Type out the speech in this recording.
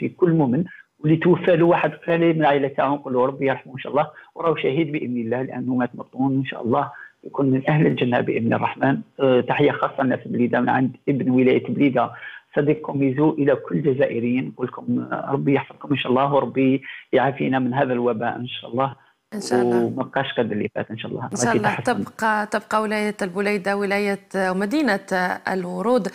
كل مؤمن واللي توفى له واحد ثاني من العائله تاعهم نقول له ربي يرحمه ان شاء الله وراه شهيد باذن الله لانه مات مطمون ان شاء الله يكون من اهل الجنه باذن الرحمن أه تحيه خاصه الناس بليده من عند ابن ولايه بليده صديقكم يزو الى كل الجزائريين نقول لكم آه، ربي يحفظكم ان شاء الله وربي يعافينا من هذا الوباء ان شاء الله ان شاء الله وما بقاش قد اللي فات ان شاء الله ان شاء الله تحسن. تبقى تبقى ولايه البليده ولايه آه، ومدينه آه، الورود